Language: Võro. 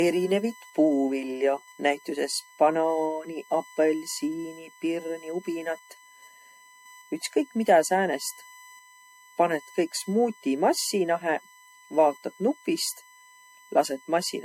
erinevit puuviljo, näütüses banaani, apõlsiini, pirni, ubinat, ütskõik midä säänest. Panõt kõik smuutimassinahe, vaotat nupist, lasõt massinal